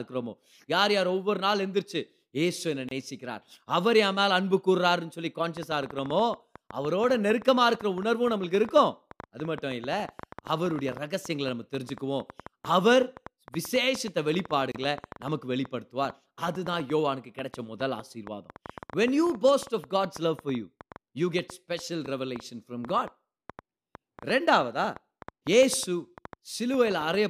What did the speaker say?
இருக்கிறோமோ யார் யார் ஒவ்வொரு நாள் எழுந்திரிச்சு இயேசு என்னை நேசிக்கிறார் அவர் என் மேலே அன்பு கூறுறாருன்னு சொல்லி கான்சியஸாக இருக்கிறோமோ அவரோட நெருக்கமாக இருக்கிற உணர்வும் நம்மளுக்கு இருக்கும் அது மட்டும் இல்லை அவருடைய ரகசியங்களை நம்ம தெரிஞ்சுக்குவோம் அவர் விசேஷத்த வெளிப்பாடுகளை நமக்கு வெளிப்படுத்துவார் அதுதான் யோவானுக்கு கிடைச்ச முதல் ஆசீர்வாதம் when you post of God's love for you you get special revelation from God ரெண்டாவதா இயேசு சிலுவையில்